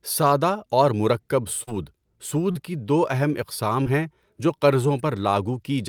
سادہ اور مرکب سود، سود کی دو اہم اقسام ہیں جو قرضوں پر لاگو کی